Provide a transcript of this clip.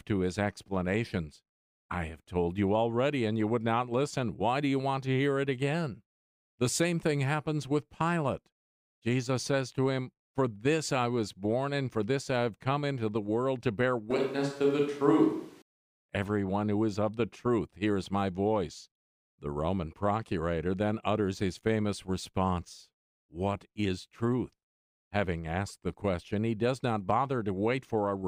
to his explanations. I have told you already, and you would not listen. Why do you want to hear it again? The same thing happens with Pilate. Jesus says to him, for this I was born, and for this I have come into the world to bear witness to the truth. Everyone who is of the truth hears my voice. The Roman procurator then utters his famous response What is truth? Having asked the question, he does not bother to wait for a